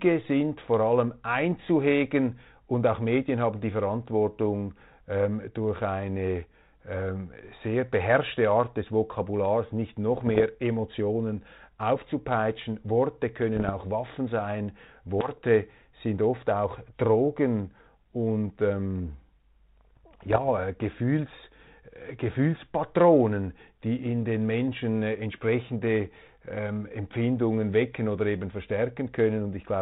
sind vor allem einzuhegen und auch Medien haben die Verantwortung, ähm, durch eine ähm, sehr beherrschte Art des Vokabulars nicht noch mehr Emotionen aufzupeitschen. Worte können auch Waffen sein, Worte sind oft auch Drogen und ähm, ja, äh, Gefühls, äh, Gefühlspatronen, die in den Menschen äh, entsprechende ähm, Empfindungen wecken oder eben verstärken können. Und ich glaube,